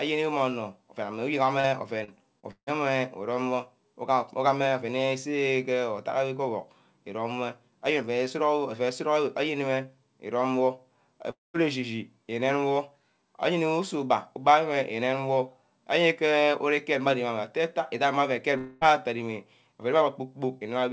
ayeni mmeh onor ouen idigameh ouen, ouen ewe irom eor, igama ouen, ouen ewe irom, wor, igama ouen eh aseh ke odage igohir irom wor, ayeni ouen isorock, ayenmeh irom wor-Auen uremeh echi-chi, ireme wor ayen iseh ugba, ugba enwe irome wor, ayen ke mma adim meh atte sai idai meh abbeh derinj ouen wor na kpor-kpork, imang meh